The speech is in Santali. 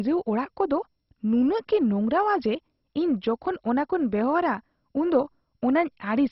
ᱡᱤᱨᱟᱹᱣ ᱚᱲᱟᱜ ᱠᱚᱫᱚ ᱱᱩᱱᱟᱹᱜ ᱜᱮ ᱱᱚᱝᱨᱟᱣᱟ ᱡᱮ ᱤᱧ ᱡᱚᱠᱷᱚᱱ ᱚᱱᱟᱠᱚᱧ ᱵᱮᱣᱦᱟᱨᱟ ᱩᱱ ᱫᱚ ᱚᱱᱟᱧ